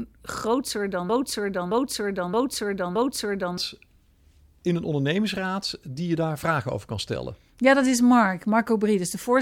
groter dan iemand in een ondernemersraad die je daar vragen over kan stellen. Ja, dat is Mark, Marco Brides, de